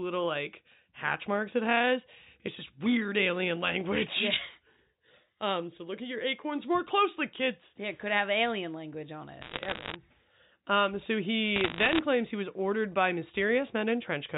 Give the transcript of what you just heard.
little like hatch marks it has. It's just weird alien language. Yeah. Um, so look at your acorns more closely, kids. Yeah, it could have alien language on it. Yeah, man. Um, so he then claims he was ordered by mysterious men in trench